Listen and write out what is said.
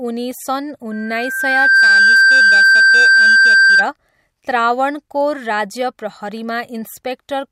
उनी सन् उन्नाइस सय चालिसको दशकको अन्त्यतिर त्रावणकोर राज्य प्रहरीमा इन्स्पेक्टरका